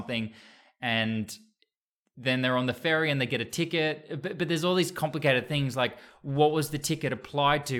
something, and then they're on the ferry and they get a ticket. But, but there's all these complicated things like what was the ticket applied to?